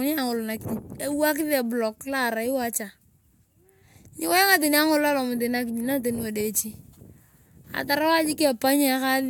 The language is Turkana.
angololol ewakisi eblock lo arai washa niwainga angolol alomun nakujij ngina tani odiochichi ataram ayong jik epanyi ekaas